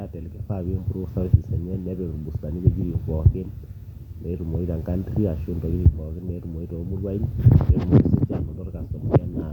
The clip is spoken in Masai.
airtel kifaa pii improve services enye nepik irbustani wuejitin pookin neetumoyu tenkantri ashu ntokitin pookin neetumoyu toomuruain peetumoki sininche anoto irkastomani anaa